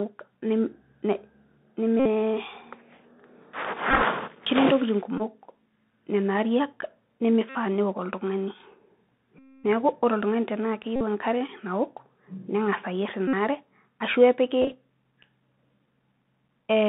neme .ketii ntokitin kumok Nena Arial nemeifaa neok oltungani. neeku ore oltungani tenaa keyieu enkare naok nengas ayier Ina are ashu epiki